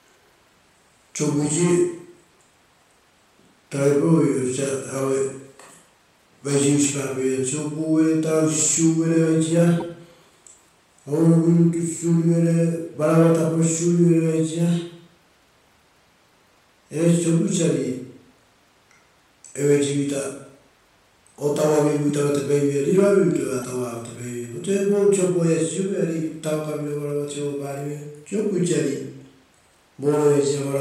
sopuisi taraipauei osa aue vaisi iusi papeira, sopuvere, tarausisi sisiurivere vaisia, aue rovirutu sisiurive, varaua tapo sisiurivere vaisi ia. Evaisinsopuisi ari evaisi vita otauva vivuita vatepaiveira, riroavi rutu eva tauva oa vatepaiveira. Vosa viapau sopua ia sisiuvere ari tavakavira varaua sovopari vere. Sopiusi ari vore vaisa